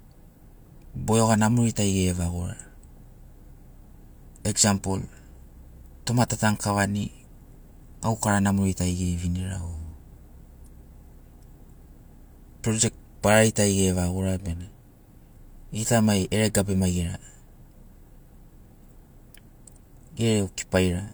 boioga namori. tari gere vaga gora. Eksampol. toma ta tanu kavani gaukara namori tari gere vinira project barari tari gere vagora bena gita mai eregabe maigera gere. okiupaira